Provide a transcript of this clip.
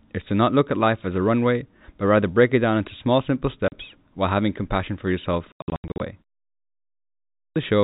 is to not look at life as a runway, but rather break it down into small, simple steps while having compassion for yourself along the way. the show